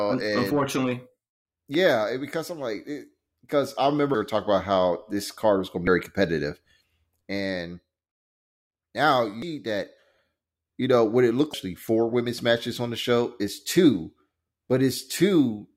and, unfortunately. Yeah, because I'm like, it, because I remember Sarah talked about how this card was going to very competitive, and now you, see that you know, what it looked potentially four women's matches on the show is two, but it's two